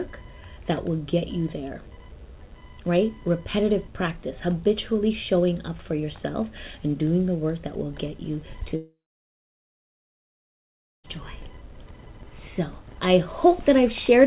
that will get you there right? Repetitive practice, habitually showing up for yourself and doing the work that will get you to joy. So, I hope that I've shared